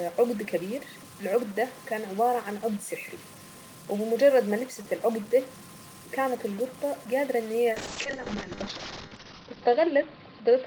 عقد كبير العقد ده كان عبارة عن عض سحري وبمجرد ما لبست العقد كانت القطة قادرة ان هي تتكلم مع البشر استغلت قدرتها